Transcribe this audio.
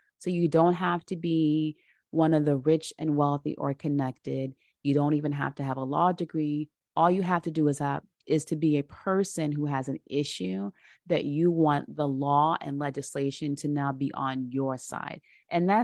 So you don't have to be one of the rich and wealthy or connected. You don't even have to have a law degree. All you have to do is have is to be a person who has an issue that you want the law and legislation to now be on your side. And that's